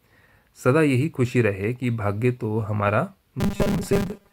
सदा यही खुशी रहे कि भाग्य तो हमारा जन्म सिद्ध